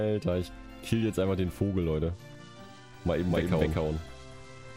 Alter, ich kill jetzt einfach den Vogel, Leute. Mal eben weghauen